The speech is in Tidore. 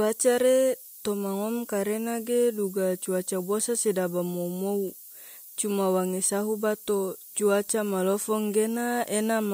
cuaca re toma ngom karena ge duga cuaca bosa se daba mou-mou, coma wange sahu bato, cuaca malofo anggena ene